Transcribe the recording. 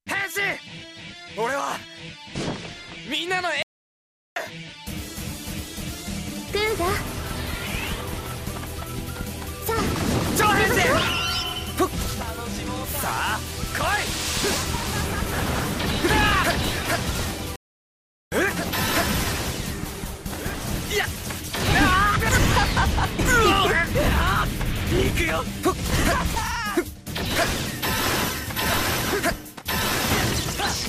俺はみんなの笑ーガさあさあ来い